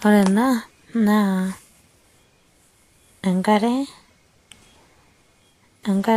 ore ena naa enkare, enkare